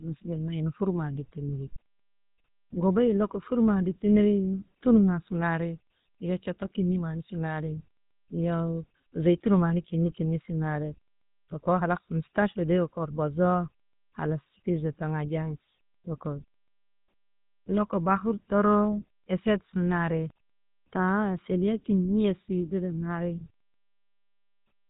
halas gunna yunu fûrum-ã du tuniri. Gubii lôko fûrm-ã du tunirĩ, tûn na su naari, yoo čoto kînniĩ mannu su naari, yoo zêitun mannu kînni kînni su naari. To koo halas hamustašir dîgid kor bozoo halas pîpza taŋa jahiz. Lôko, lôko bahu torroo ešed su naari. Taa ešedia kînnie su yûduru naari